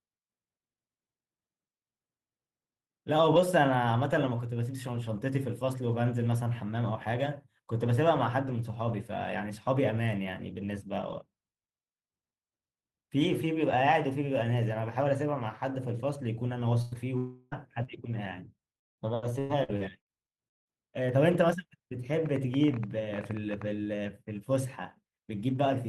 لا بص انا عامه لما كنت بسيب شن- شنطتي في الفصل وبنزل مثلا حمام او حاجه كنت بسيبها مع حد من صحابي فيعني صحابي امان يعني بالنسبه في في بيبقى قاعد وفي بيبقى نازل انا بحاول اسيبها مع حد في الفصل يكون انا واثق فيه وبتاع حد يكون قاعد فبسيبها له يعني آه، طب انت مثلا بتحب تجيب آه، في ال- في ال- في الفسحه بتجيب بقى